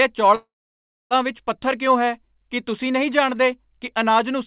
ਚੌਲਾਂ ਵਿੱਚ ਪੱਥਰ ਕਿਉਂ ਹੈ? ਕੀ ਤੁਸੀਂ ਨਹੀਂ ਜਾਣਦੇ ਕਿ ਅਨਾਜ ਨੂੰ